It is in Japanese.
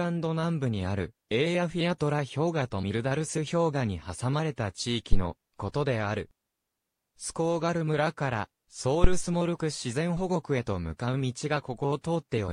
ランド南部にある、エーヤフィアトラ氷河とミルダルス氷河に挟まれた地域のことである。スコーガル村から、ソウルスモルク自然保護区へと向かう道がここを通ってお